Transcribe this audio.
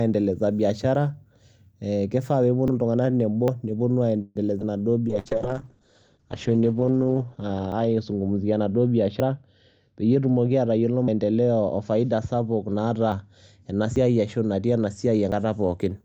aendeleza biashara ee kifaa pee epuonu iltunganak nebo nepuonu aendelesa biashara ashu aa neuonu ai zungumziavenaduoo biashara peyie etumoki aatayiolo faida o maendeleo natii ena siai ashu naata ena siai enkata pookin.